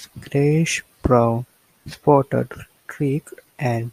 greyish-brown, spotted, streaked and